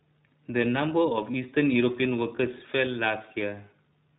the number of Eastern European workers fell last year